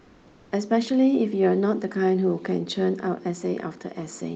especially if you're not the kind who can churn out essay after essay